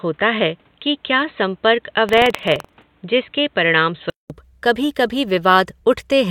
होता है कि क्या संपर्क अवैध है जिसके परिणामस्वरूप कभी कभी विवाद उठते